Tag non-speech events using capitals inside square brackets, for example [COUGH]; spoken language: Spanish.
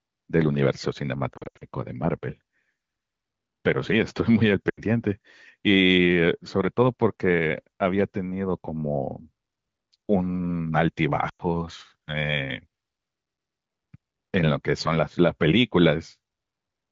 del universo cinematográfico de Marvel. Pero sí, [LAUGHS] estoy muy al pendiente y eh, sobre todo porque había tenido como un altibajos eh, en lo que son las, las películas.